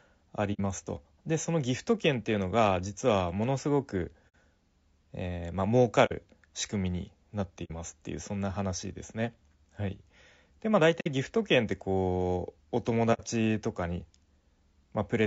ありますと。でそのギフト券っていうのが実はものすごく、えー、まあ、儲かる仕組みになってますっていうそんな話ですね。はい、でまあ大体ギフト券ってこうお友達とかに、まあ、プレ